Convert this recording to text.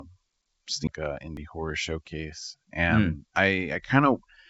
Steam like a indie horror showcase and mm. I I kind of